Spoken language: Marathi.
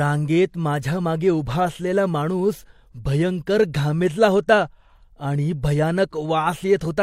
रांगेत माझ्या मागे उभा असलेला माणूस भयंकर घामेजला होता आणि भयानक वास येत होता